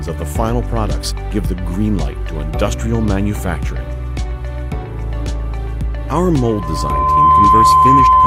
of the final products give the green light to industrial manufacturing. Our mold design team converts finished